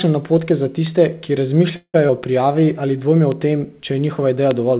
napotke za tiste, ki razmišljajo o prijavi ali dvomijo o tem, če je njihova ideja dovolj